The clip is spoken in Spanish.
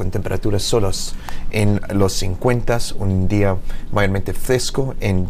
con temperaturas solos en los 50, un día mayormente fresco en